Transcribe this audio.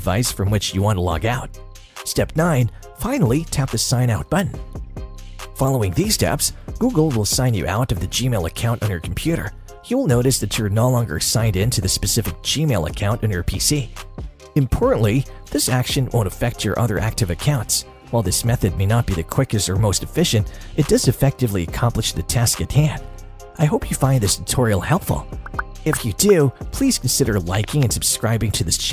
device from which you want to log out. Step 9. Finally, tap the Sign Out button. Following these steps, Google will sign you out of the Gmail account on your computer. You'll notice that you're no longer signed in to the specific Gmail account on your PC. Importantly, this action won't affect your other active accounts. While this method may not be the quickest or most efficient, it does effectively accomplish the task at hand. I hope you find this tutorial helpful. If you do, please consider liking and subscribing to this